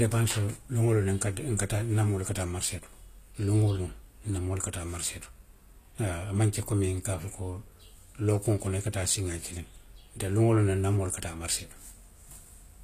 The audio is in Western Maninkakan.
depaansoo nŋa wo loŋ ne kaatu nka taa, nte la moolu ka taa marisee to. Luŋ woo luŋ nna moolu ka taa marisse to. Haa a maŋ ke komiŋ ka fo ko lookuŋo kono i ka taa siiňaa kiliŋ. Nte luŋ woo luŋ noŋ nna moolu ka taa marisee to.